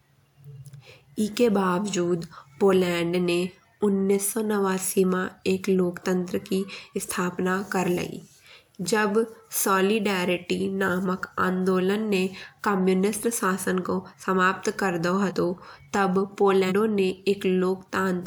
एके बावजूद पोलैंड ने उन्नीस सौ नवासी मा एक लोकतंत्र की स्थापना कर लयी। जब सॉलिडैरिटी नामक आंदोलन ने कम्युनिस्ट शासन को समाप्त कर दओ हाथो। तब पोलैंडौ ने एक लोकतांत्रिक